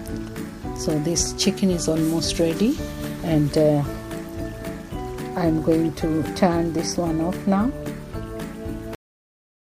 so this chicken is almost ready and uh, i'm going to turn this one off now